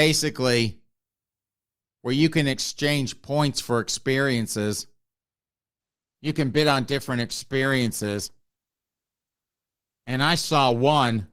basically where you can exchange points for experiences. You can bid on different experiences. And I saw one.